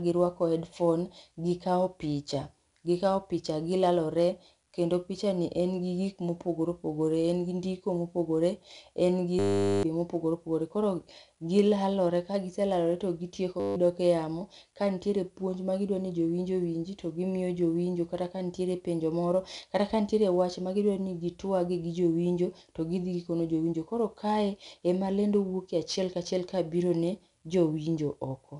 gi rwako headphone gi kawo picha gi kao picha gi lalore kendo picha ni en gi gik ma opogore opogore, en gi ndiko ma opogore en gi be ma opogore opogore .Koro gi lalore ka gi selalore to gi tieko dok e yamo ka nitiere puonj ma gi dwa ni jo winjo owinji to gi miyo jowinjo kata ka nitie penjo moro koro kata ka nitiere wach ma gi dwa ni gi twag gi jowinjo to gi dhi gi kono jowinjo. Koro ma ema lendo wuoke achiel ka achiel ka biro ne jo winjo oko.